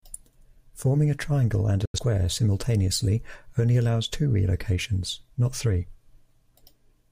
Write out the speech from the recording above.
Forming a triangle and a square simultaneously only allows two relocations, not three.